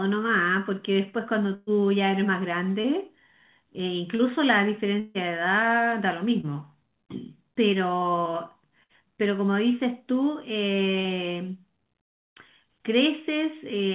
nomás, ¿ah? porque después cuando tú ya eres más grande, eh, incluso la diferencia de edad da lo mismo, pero Pero como dices tú, eh, creces eh,